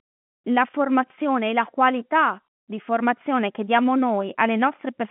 la formazione e la qualità di formazione che diamo noi alle nostre